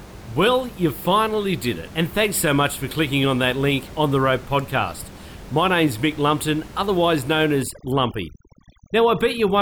Well, you finally did it. And thanks so much for clicking on that link on the Rope Podcast. My name's Mick Lumpton, otherwise known as Lumpy. Now, I bet you're